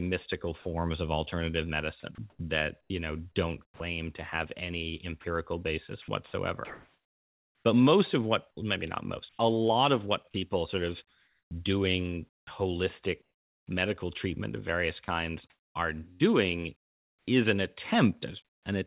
mystical forms of alternative medicine that, you know, don't claim to have any empirical basis whatsoever. But most of what, maybe not most, a lot of what people sort of doing holistic medical treatment of various kinds are doing is an attempt, an